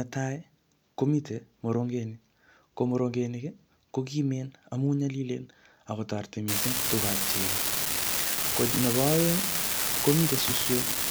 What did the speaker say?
konetai komiten morengenik, morongenik iih kogimeen ago nyolilen ak kotoreti mising tugab chego, nebo oeng iih komiten susweek,